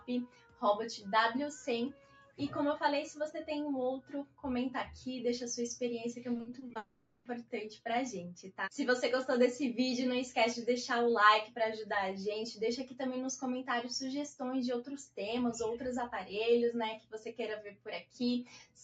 Robot W100 e como eu falei, se você tem um outro, comenta aqui, deixa a sua experiência que é muito importante pra gente, tá? Se você gostou desse vídeo, não esquece de deixar o like pra ajudar a gente. Deixa aqui também nos comentários sugestões de outros temas, outros aparelhos, né, que você queira ver por aqui.